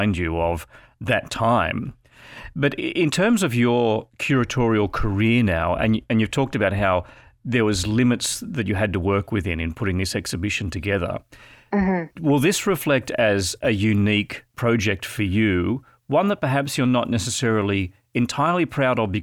you of that time. But in terms of your curatorial career now, and and you've talked about how there was limits that you had to work within in putting this exhibition together Mm-hmm. Will this reflect as a unique project for you, one that perhaps you're not necessarily entirely proud of